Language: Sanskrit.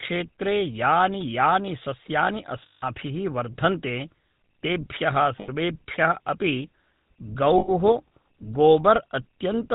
कृषिक्षेत्रे यानि यानि सस्यानि अस्माभिः वर्धन्ते तेभ्यः सर्वेभ्यः अपि गौः गोबर् अत्यन्तम्